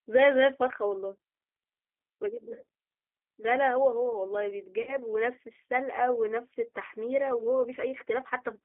زي زي الفخه والله بجد لا لا هو هو والله بيتجاب ونفس السلقه ونفس التحميره وهو مفيش اي اختلاف حتى في